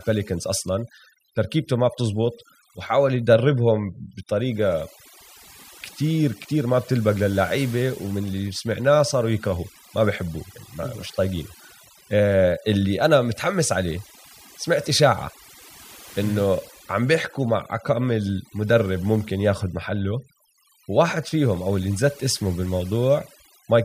البليكنز اصلا تركيبته ما بتزبط وحاول يدربهم بطريقه كتير كتير ما بتلبق للعيبه ومن اللي سمعناه صاروا يكرهوه ما بحبوه يعني ما مش طايقينه آه، اللي انا متحمس عليه سمعت اشاعه انه عم بيحكوا مع اكمل مدرب ممكن ياخذ محله وواحد فيهم او اللي نزلت اسمه بالموضوع مايك